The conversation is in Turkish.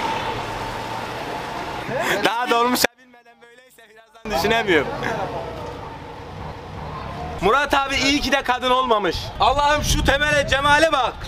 Daha dolmuşa bilmeden böyleyse birazdan düşünemiyorum. Murat abi iyi ki de kadın olmamış. Allah'ım şu temele cemale bak.